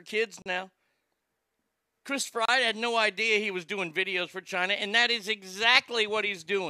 kids now. Chris Fried had no idea he was doing videos for China, and that is exactly what he's doing.